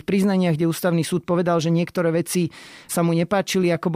priznaniach, kde ústavný súd povedal, že niektoré veci sa mu nepáčili, ako